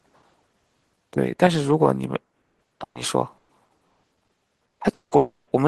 对，但是如果你们啊，你说还贵我们